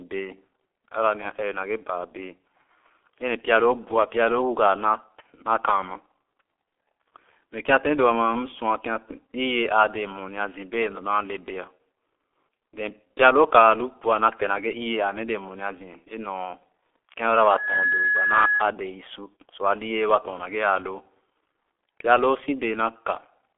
bee alua nee ere nagbe baa bee ee ne pya loo bua pya loo wuga a naa kaana me kèn a teeb do msua iyii aa dee mue nia zii so ba naa le be pya loo ka alu bua mife nage iyii aa nee dee mue nia zii ee nor kèn abara torn doo ba naa aa dee èsu i bee wa torn mage ããloo pya loo si dee na ka